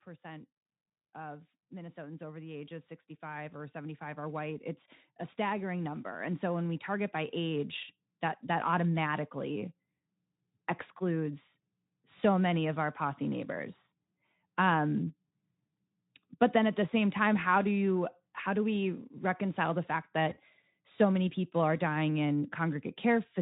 of Minnesotans over the age of 65 or 75 are white. It's a staggering number. And so when we target by age, that that automatically excludes so many of our posse neighbors. Um, but then at the same time, how do you how do we reconcile the fact that so many people are dying in congregate care